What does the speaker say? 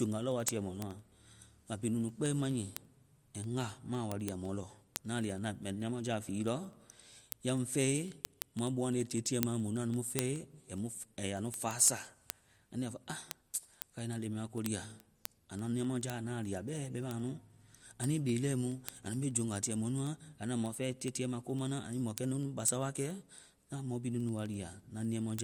joŋga lɔɔ wa tiɛ mɔ muã. Á bii nu kpɛɛ ma nyi, ŋga ma wa lia mɔ lɔ, na a lia mbɛ ndiamɔjáa fii i lɔ, ya ŋfɛe, muã bɔwaŋnde tetiɛ ma mɔ nu anda mu fɛe, amuf a yaa nu fáa sa, anu ya fɔ á, ŋga na leŋɛ nu a ko lia, anuã ndiamɔ jáa na a lia bɛɛ, bɛmaã nuĩ bee lɛɛmu, anu bée joŋga tiɛ mɔ nuã, anda mɔ fɛe tetiɛ ma ko mana anuĩ mɔkɛndɛ nu basa wa kɛɛ, na mɔ bee nu nu wa lia na ndiamɔjáa